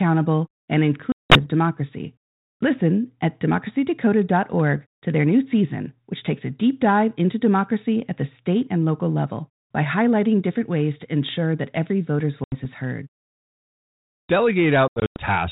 accountable, and inclusive democracy. Listen at democracydecoded.org to their new season, which takes a deep dive into democracy at the state and local level by highlighting different ways to ensure that every voter's voice is heard. Delegate out those tasks